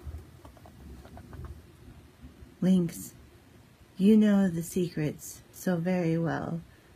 Lynx, you know the secrets so very well,